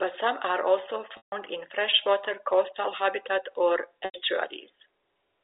but some are also found in freshwater coastal habitat or estuaries.